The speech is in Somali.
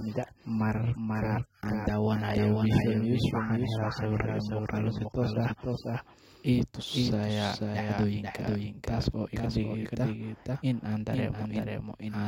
dunida. Marka aan daawanayo visual news, waxaan helaa sawirro iyo muuqaallo si toos ah ii tusaya dhacdooyinka, taas oo iga dhigta in aan dareemo in